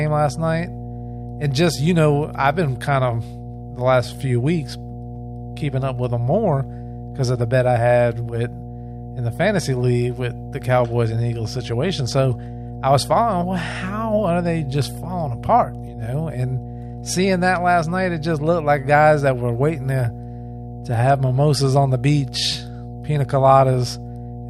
last night, and just you know, I've been kind of the last few weeks keeping up with them more because of the bet I had with in the fantasy league with the Cowboys and Eagles situation. So I was following, well, how are they just falling apart, you know? And seeing that last night, it just looked like guys that were waiting to, to have mimosas on the beach, pina coladas,